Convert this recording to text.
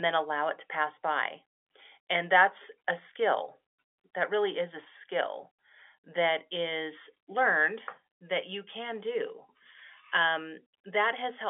then allow it to pass by. And that's a skill that really is a skill that is learned that you can do. Um, that has helped